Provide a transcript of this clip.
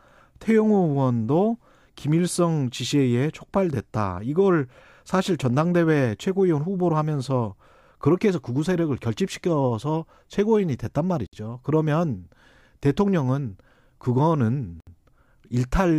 태영호 의원도 김일성 지시에 의해 촉발됐다. 이걸 사실 전당대회 최고위원 후보로 하면서 그렇게 해서 구구 세력을 결집시켜서 최고인이 됐단 말이죠. 그러면 대통령은 그거는 일탈적인